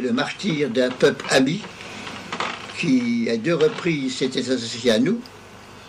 le martyr d'un peuple ami qui, à deux reprises, s'était associé à nous.